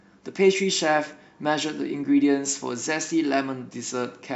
the pastry chef measured the ingredients for a zesty lemon dessert